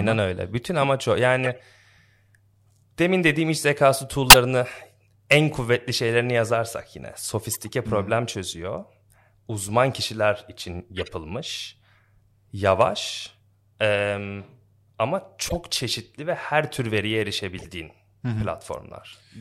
ona? öyle. Bütün amaç o. Yani Demin dediğim iş zekası tool'larını en kuvvetli şeylerini yazarsak yine sofistike problem çözüyor. Uzman kişiler için yapılmış. Yavaş e, ama çok çeşitli ve her tür veriye erişebildiğin hı platformlar.